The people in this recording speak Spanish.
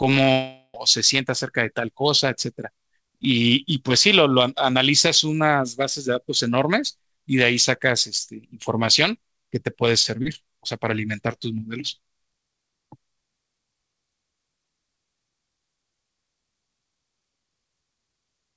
cómo se siente acerca de tal cosa, etcétera. Y, y pues sí, lo, lo an- analizas unas bases de datos enormes y de ahí sacas este, información que te puede servir, o sea, para alimentar tus modelos.